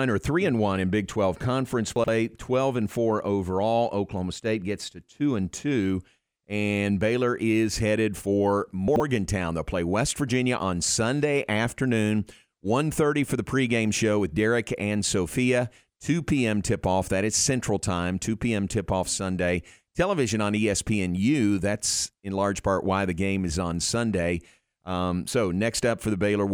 or three and one in Big Twelve conference play. Twelve and four overall. Oklahoma State gets to two and two, and Baylor is headed for Morgantown. They'll play West Virginia on Sunday afternoon. 1.30 for the pregame show with Derek and Sophia. 2 p.m. tip off. That is Central Time. 2 p.m. tip off Sunday television on ESPNU. That's in large part why the game is on Sunday. Um, so next up for the Baylor